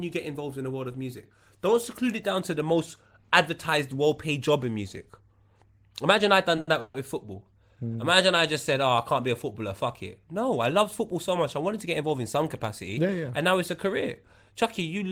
you get involved in the world of music? Don't seclude it down to the most advertised, well paid job in music. Imagine I'd done that with football. Mm. Imagine I just said, "Oh, I can't be a footballer. Fuck it." No, I loved football so much. I wanted to get involved in some capacity, yeah, yeah. and now it's a career. Chuckie, you